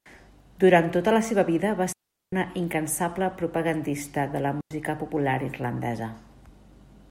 Durant tota la seva vida va una incansable propagandista de la música popular irlandesa.